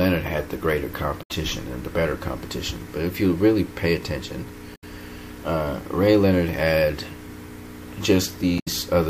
Leonard had the greater competition and the better competition, but if you really pay attention uh, Ray Leonard had just these other